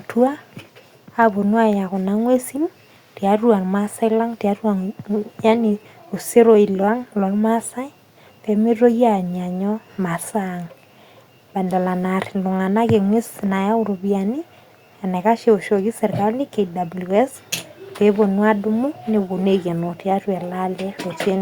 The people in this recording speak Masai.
atua, aaponu ayau kuna inguesin tiatua ilmaasai ilang' tiatua yaani sseroi olmaaasai pemeitoki aanya inyoo? Masaa aang' badala naarr iltungana inguesi nayau iropoiani, eneikash eoshoki sirkali KWS peponu aadumu, neponu aikenoo tiatua ale il'aale otii